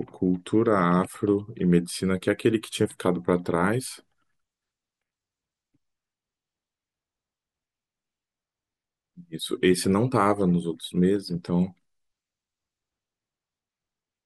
cultura afro e medicina, que é aquele que tinha ficado para trás. Isso, esse não tava nos outros meses, então